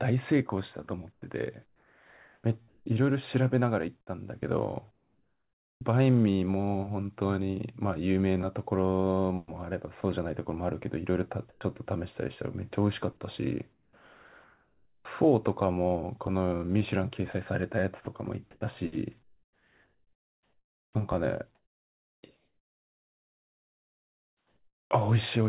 大成功したと思ってて、め、いろいろ調べながら行ったんだけど、バインミーも本当に、まあ有名なところもあればそうじゃないところもあるけど、いろいろた、ちょっと試したりしたらめっちゃ美味しかったし、フォーとかも、このミシュラン掲載されたやつとかも行ったし、なんかね、あ、美味しい美